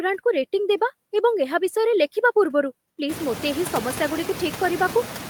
ରେଷ୍ଟୁରାଣ୍ଟକୁ ରେଟିଂ ଦେବା ଏବଂ ଏହା ବିଷୟରେ ଲେଖିବା ପୂର୍ବରୁ ପ୍ଲିଜ୍ ମୋତେ ଏହି ସମସ୍ୟାଗୁଡ଼ିକୁ ଠିକ୍ କରିବାକୁ